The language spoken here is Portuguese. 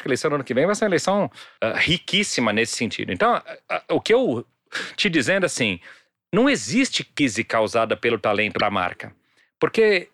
que a eleição do ano que vem vai ser uma eleição uh, riquíssima nesse sentido. Então, uh, uh, o que eu te dizendo assim, não existe crise causada pelo talento para a marca, porque